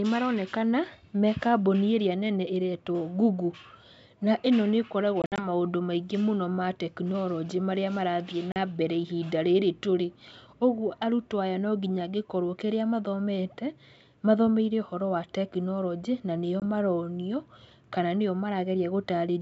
nimaronekana me kambuni ĩrĩa nene ĩretwo Google na ĩno nĩ ĩkoragwo na maũndũ maingĩ mũno ma tekinoroji marĩa marathie nambere ihinda rĩrĩ tũrĩ. Ũguo arutwo aya no nginya akorwo kĩrĩa mathomete, mathomeire ũhoro wa tekinorojĩ na nĩo maronio, kana nĩo marageria gũtarĩrio